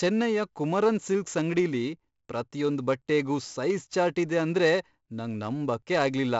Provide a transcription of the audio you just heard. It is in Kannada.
ಚೆನ್ನೈಯ ಕುಮರನ್ ಸಿಲ್ಕ್ಸ್ ಅಂಗ್ಡಿಲಿ ಪ್ರತಿಯೊಂದ್ ಬಟ್ಟೆಗೂ ಸೈಜ಼್ ಚಾರ್ಟ್ ಇದೆ ಅಂದ್ರೆ ನಂಗ್ ನಂಬಕ್ಕೇ ಆಗ್ಲಿಲ್ಲ.